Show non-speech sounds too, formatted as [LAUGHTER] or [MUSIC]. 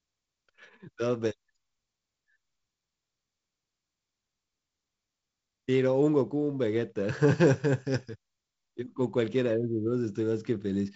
No, mentira un Goku, un Vegeta. [LAUGHS] Yo con cualquiera de esos dos estoy más que feliz.